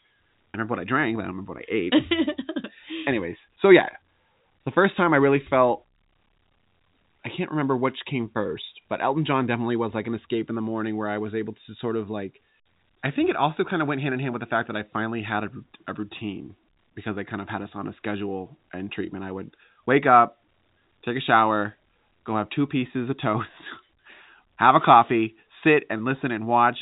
remember what I drank, but I don't remember what I ate. Anyways, so yeah, the first time I really felt I can't remember which came first, but Elton John definitely was like an escape in the morning where I was able to sort of like I think it also kind of went hand in hand with the fact that I finally had a, a routine because I kind of had us on a schedule and treatment. I would wake up, take a shower, go have two pieces of toast, have a coffee, sit and listen and watch,